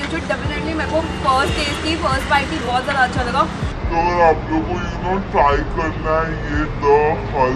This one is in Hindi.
यू शुड डेफिनेटली मेरे को फर्स्ट टेस्ट की फर्स्ट बाइट की बहुत ज़्यादा अच्छा लगा तो अगर आप लोग को यू नो ट्राई करना है ये द